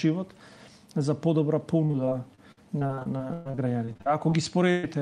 живот за подобра понуда на, на, на граѓаните. Ако ги споредите